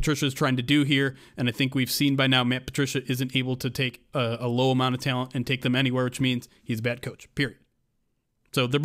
Patricia is trying to do here. And I think we've seen by now Matt Patricia isn't able to take a, a, low amount of talent and take them anywhere, which means he's a bad coach, period. So they're